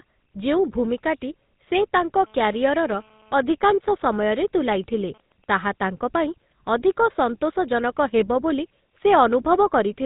ଯେଉଁ ଭୂମିକାଟି ସେ ତାଙ୍କ କ୍ୟାରିଅରର ଅଧିକାଂଶ ସମୟରେ ତୁଲାଇଥିଲେ, ତାହା ତାଙ୍କ ପାଇଁ ଅଧିକ ସନ୍ତୋଷଜନକ ହେବ ବୋଲି ସେ ଅନୁଭବ କରିଥିଲେ